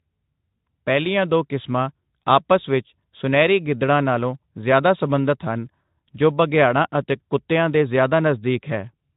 ਪਹਿਲੀਆਂ ਦੋ ਕਿਸਮਾਂ ਆਪਸ ਵਿੱਚ ਸੁਨਹਿਰੀ ਗਿੱਦੜਾਂ ਨਾਲੋਂ ਜ਼ਿਆਦਾ ਸਬੰਧਤ ਹਨ ਜੋ ਬਘਿਆੜਾਂ ਅਤੇ ਕੁੱਤਿਆਂ ਦੇ ਜ਼ਿਆਦਾ ਨਜ਼ਦੀਕ ਹੈ।